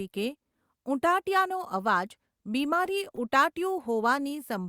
તરીકે, ઉટાંટીયાનો અવાજ બીમારી ઉટાંટીયું હોવાની